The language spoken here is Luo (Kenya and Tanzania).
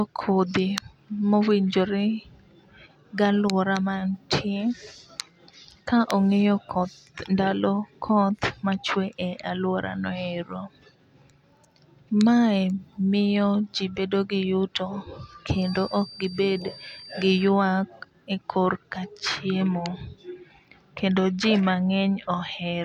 kodhi mowinjore galuora mantie ka ong'iyo koth ndalo koth machwe e luora no ero. Mae miyo jii bedo gi yuto kendo ok gibed gi ywak e korka chiemo kendo jii mang'eny ohero.